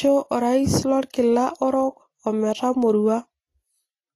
Orais lolkila orok ometamorua?